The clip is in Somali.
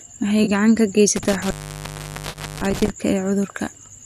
Waxay gacan ka geysataa jirka ee cudurrada.